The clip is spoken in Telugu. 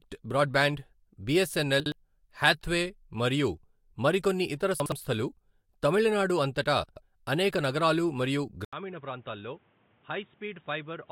యాక్ట్ బ్రాడ్బ్యాండ్, బిఎస్ఎన్ఎల్ , హాత్వే మరియు మరికొన్ని ఇతర సంస్థలు తమిళనాడు అంతటా అనేక నగరాలు మరియు గ్రామీణ ప్రాంతాల్లో హై స్పీడ్ ఫైబర్